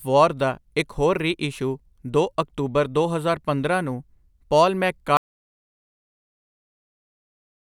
ਵਾਰ' ਦਾ ਇੱਕ ਹੋਰ ਰੀਇਸ਼ੂ ਦੋ ਅਕਤੂਬਰ ਦੋ ਹਜ਼ਾਰ ਪੰਦਰਾਂ ਨੂੰ ਪਾਲ ਮੈਕਕਾਰਟਨੀ ਵਜੋਂ